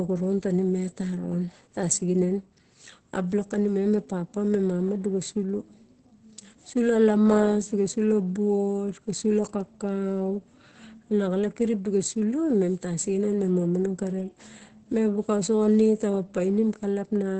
xoran ta ni met taron tasixinen a block ka nie e papa me mama du ga sulo. Sulo a lamas du ga sulo buo sulo kakao naxalap kirip duga sulo mem tasixinen mem momonong karen. Me bu kaosoxo nit tava painim kalap nan